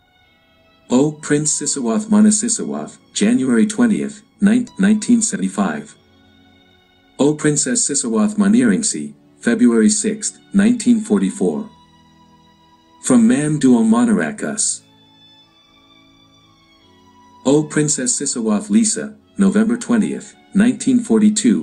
O Prince Sisowath Manasisawath, January 20, 1943, 1975. O Princess Sisowath Maniringsi, February 6, 1944. From Mam Duo Monarakas. O Princess Sisowath Lisa, November 20th, 1942,